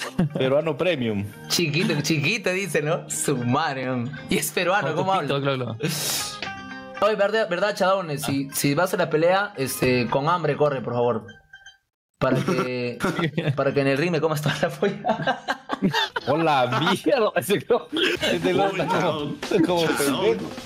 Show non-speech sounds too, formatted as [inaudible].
[laughs] Peruano premium. Chiquito, chiquito dice, ¿no? Sumareon. Y es peruano, ¿cómo hablo? Claro. Oye, verdad, verdad si, si vas a la pelea, este, con hambre corre, por favor para [laughs] que, para que en el ring me comas toda la polla. [laughs] Hola, mierda. Ese no, este no, como pendejo.